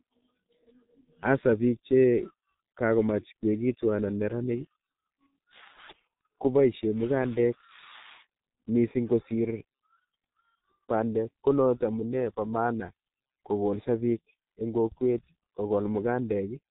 Hasa biik che kakomach koekitu anan neranik, koboisie mugandek missing kosir bandek. Ko not amunee bo maana kogolso biik eng kokwet kogol mugandek,